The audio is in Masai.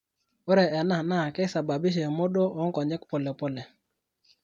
Ore enaa naa keisababisha emodoo oonkonye polepole.